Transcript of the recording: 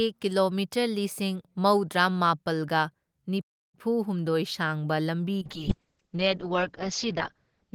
kilometre ꯂꯤꯁꯤꯡ ꯃꯧꯗ꯭ꯔꯥ ꯃꯥꯄꯜꯒ ꯅꯤꯐꯨꯍꯨꯝꯗꯣꯢ ꯁꯥꯡꯕ ꯂꯝꯕꯤꯒꯤ ꯅꯦꯇꯋꯥꯔꯛ ꯑꯁꯤꯗ